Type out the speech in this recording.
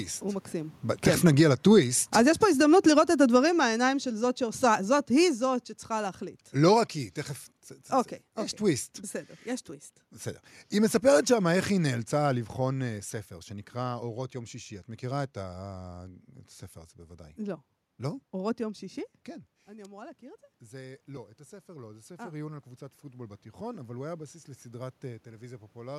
הוא מקסים. כן. תכף כן. נגיע לטוויסט. אז יש פה הזדמנות לראות את הדברים מהעיניים של זאת שעושה. זאת היא זאת שצריכה להחליט. לא רק היא, תכף... אוקיי. יש אוקיי. טוויסט. בסדר, יש טוויסט. בסדר. היא מספרת שם איך היא נאלצה לבחון uh, ספר שנקרא אורות יום שישי. את מכירה את, ה... את הספר הזה בוודאי. לא. לא? אורות יום שישי? כן. אני אמורה להכיר את זה? זה, לא, את הספר לא. זה ספר 아. אה. עיון על קבוצת פוטבול בתיכון, אבל הוא היה בסיס לסדרת uh, טלוויזיה פופולרית,